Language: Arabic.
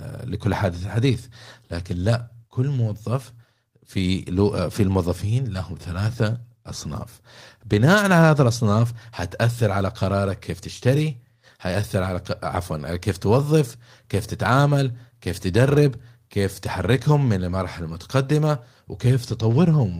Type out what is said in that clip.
لكل حادث حديث لكن لا كل موظف في في الموظفين لهم ثلاثة أصناف بناء على هذا الأصناف حتأثر على قرارك كيف تشتري هيأثر على عفوا على كيف توظف كيف تتعامل كيف تدرب كيف تحركهم من المراحل المتقدمة وكيف تطورهم